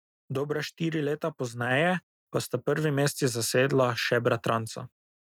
Dobre štiri leta pozneje pa sta prvi mesti zasedla še bratranca.